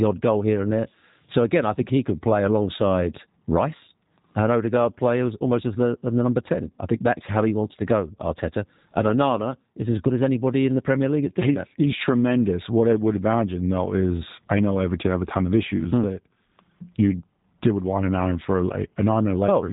odd goal here and there. So again, I think he could play alongside Rice and Odegaard play was almost as the, the, number 10. I think that's how he wants to go, Arteta. And Onana is as good as anybody in the Premier League at doing he's, that. He's tremendous. What I would imagine, though, is I know Everton have a ton of issues, mm. but you they would want an arm for a an arm and a leg oh, for